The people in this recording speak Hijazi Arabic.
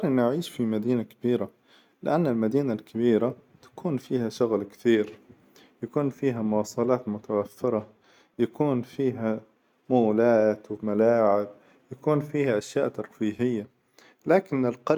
إني أعيش في مدينة كبيرة، لأن المدينة الكبيرة تكون فيها شغل كثير، يكون فيها مواصلات متوفرة، يكون فيها مولات، وملاعب، يكون فيها أشياء ترفيهية، لكن القرية